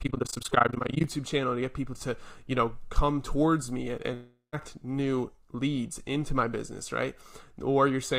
people to subscribe to my YouTube channel, to get people to, you know, come towards me and, and attract new leads into my business, right? Or you're saying,